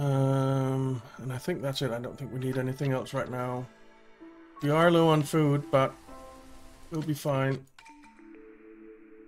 Um, and I think that's it. I don't think we need anything else right now. We are low on food, but we'll be fine.